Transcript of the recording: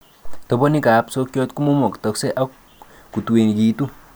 Tobonikab sokyot komumutokse ak kotuekitun